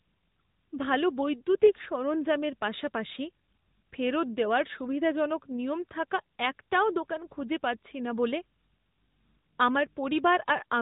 ভালো বৈদ্যুতিক সরঞ্জামের পাশাপাশি ফেরত দেওয়ার সুবিধাজনক নিয়ম থাকা একটাও দোকান খুঁজে পাচ্ছি না বলে আমার পরিবার আর